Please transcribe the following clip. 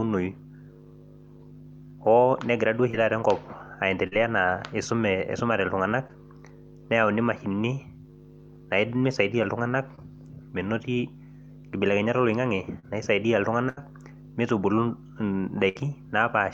oo negira enkop aendelea isume ltunganak neyauni mashinini naidim nisaidia ltunganak menoti mitubulu ndakini napaasha